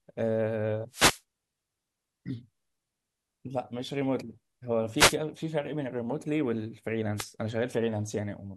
آه لا مش ريموتلي هو في في في فرق بين الريموتلي والفريلانس انا شغال فريلانس يعني يا عمر